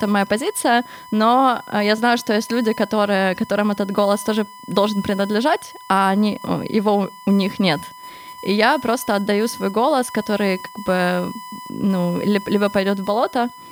моя позиция, но э, я знаю, что есть люди, которые, которым этот голос тоже должен принадлежать, а они, его у них нет. И я просто отдаю свой голос, который как бы, ну, либо пойдет в болото,